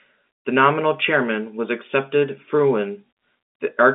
The nominal chairman was Accepted Frewen, the